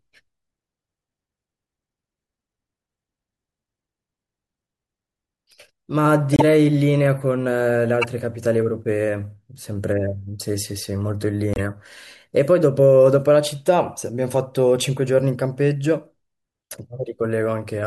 Ma direi in linea con eh, le altre capitali europee, sempre, sì, sì, sì, molto in linea. E poi dopo, dopo la città se- abbiamo fatto 5 giorni in campeggio Mi ricollego anche